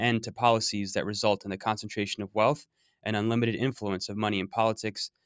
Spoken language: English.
end to policies that result in the concentration of wealth and unlimited influence of money in politics,